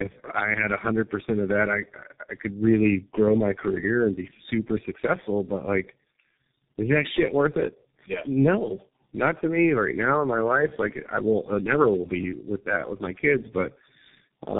if I had a 100% of that, I I could really grow my career and be super successful, but like is that shit worth it? Yeah. No. Not to me right now in my life. Like I will I never will be with that with my kids, but